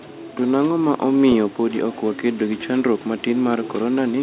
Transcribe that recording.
To nang'o ma omiyo podi ok wakedo gi chandruok matin mar koronani?"